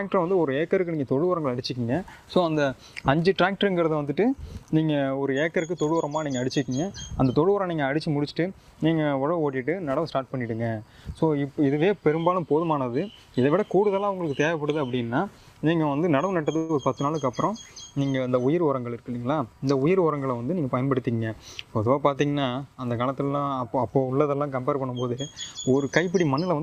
tractor வந்து ஒரு ஏக்கருக்கு நீங்கள் தொழு உரங்கள் அடிச்சிக்கிங்க ஸோ அந்த அஞ்சு டிராக்டருங்கிறத வந்துட்டு நீங்கள் ஒரு ஏக்கருக்கு தொழு உரமாக நீங்கள் அடிச்சிக்கிங்க அந்த தொழு உரம் நீங்கள் அடித்து முடிச்சுட்டு நீங்கள் உழவு ஓட்டிட்டு நடவு ஸ்டார்ட் பண்ணிவிடுங்க ஸோ இப் இதுவே பெரும்பாலும் போதுமானது இதை விட கூடுதலாக உங்களுக்கு தேவைப்படுது அப்படின்னா நீங்கள் வந்து நடவு நட்டது ஒரு பத்து நாளுக்கு அப்புறம் நீங்கள் அந்த உயிர் உரங்கள் இருக்கு இல்லைங்களா இந்த உயிர் உரங்களை வந்து நீங்கள் பயன்படுத்திங்க பொதுவாக பார்த்தீங்கன்னா அந்த காலத்துலலாம் அப்போ அப்போது உள்ளதெல்லாம் கம்பேர் பண்ணும்போது ஒரு கைப்பிடி மண்ணில்